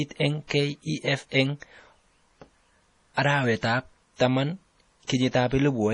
eng KEF eng arawetab taman 2020